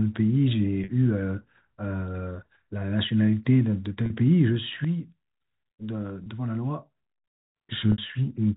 autre pays, j'ai eu euh, euh, la nationalité de, de tel pays, je suis de- devant la loi, je suis une